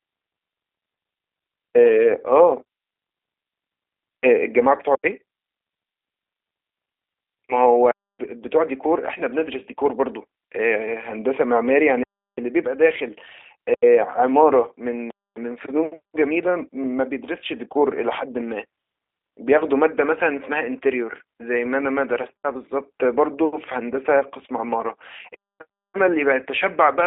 اه, آه الجماعه بتوع ايه ما هو بتوع ديكور احنا بندرس ديكور برضو آه، هندسة معماري يعني اللي بيبقى داخل آه، عمارة من من فنون جميلة ما بيدرسش ديكور إلى حد ما بياخدوا مادة مثلا اسمها انتريور زي ما أنا ما درستها بالظبط برضو في هندسة قسم عمارة اللي بقى تشبع بقى